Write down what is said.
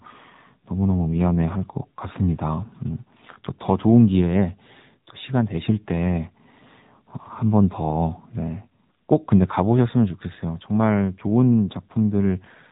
너무너무 미안해 할 것 같습니다. 음, 또 더 좋은 기회에 또 시간 되실 때 한번 어, 더, 네. 꼭 근데 가보셨으면 좋겠어요. 정말 좋은 작품들,